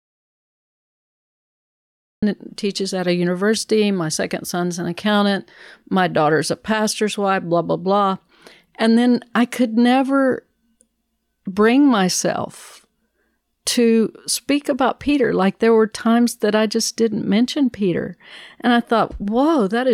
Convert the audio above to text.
teaches at a university, my second son's an accountant, my daughter's a pastor's wife, blah, blah, blah. And then I could never bring myself to speak about Peter. Like there were times that I just didn't mention Peter. And I thought, whoa, that